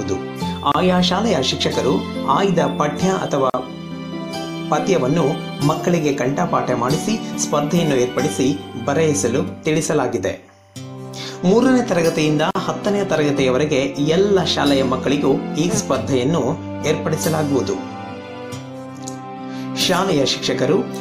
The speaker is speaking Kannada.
ಆಯಾ ಶಾಲೆಯ ಶಿಕ್ಷಕರು ಆಯ್ದ ಪಠ್ಯ ಅಥವಾ ಪಠ್ಯವನ್ನು ಮಕ್ಕಳಿಗೆ ಕಂಠಪಾಠ ಮಾಡಿಸಿ ಸ್ಪರ್ಧೆಯನ್ನು ಏರ್ಪಡಿಸಿ ಬರೆಯಿಸಲು ತಿಳಿಸಲಾಗಿದೆ ಮೂರನೇ ತರಗತಿಯಿಂದ ಹತ್ತನೇ ತರಗತಿಯವರೆಗೆ ಎಲ್ಲ ಶಾಲೆಯ ಮಕ್ಕಳಿಗೂ ಈ ಸ್ಪರ್ಧೆಯನ್ನು ಏರ್ಪಡಿಸಲಾಗುವುದು ಶಾಲೆಯ ಶಿಕ್ಷಕರು